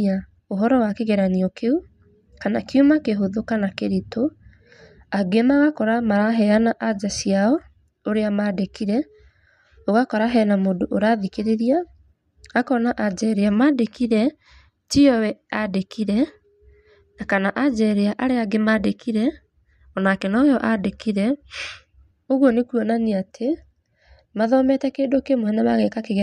ũhoro wa kĩgeranio kĩu kana kiũma kĩhũthũ kana kĩritũ angĩ magakora maraheana anja ciao ũrĩa mandĩkire ũgakora hena mũndũ ũrathikĩrĩria akona anja ĩrĩa andĩkire tiyo we andĩkire, na kana anja ĩrĩa arĩa angĩ mandĩkire onake noyo andĩkire, ũguo nĩ kuonia atĩ mathomete kĩndũ kĩmwe na mageka